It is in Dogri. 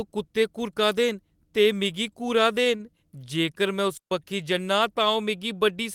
कुत्ते घुर्का दे न ते मिगी घूरा दे न। जेकर में उस बक्खी जन्नां तां ओह् मिगी बड्ढी